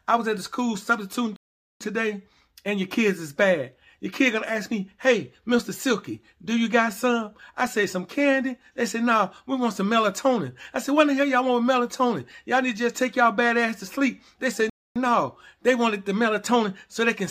I was at the school substituting today, and your kids is bad. Your kid gonna ask me, hey, Mr. Silky, do you got some? I say some candy? They say nah, we want some melatonin. I said, what the hell y'all want melatonin? Y'all need to just take y'all bad ass to sleep. They say no, they wanted the melatonin so they can